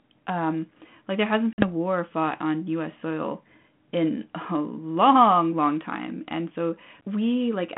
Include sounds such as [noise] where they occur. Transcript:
Um, like there hasn't a war fought on U.S. soil in [laughs] a long, long time, and so we like